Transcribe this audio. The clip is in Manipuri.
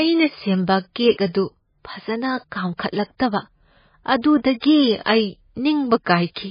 ꯑꯩꯅ ꯁꯦꯝꯕ ꯀꯦꯛ ꯑꯗꯨ ꯐꯖꯅ ꯀꯥꯝꯈꯠꯂꯛꯇꯕ ꯑꯗꯨꯗꯒꯤ ꯑꯩ ꯅꯤꯡꯕ ꯀꯥꯏꯈꯤ ꯫